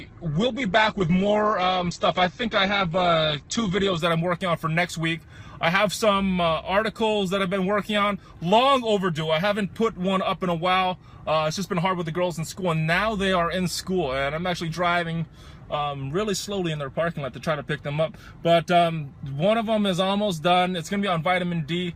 will be back with more um, stuff. I think I have uh, two videos that I'm working on for next week. I have some uh, articles that I've been working on, long overdue. I haven't put one up in a while. Uh, it's just been hard with the girls in school, and now they are in school, and I'm actually driving um, really slowly in their parking lot to try to pick them up. But um, one of them is almost done. It's going to be on vitamin D.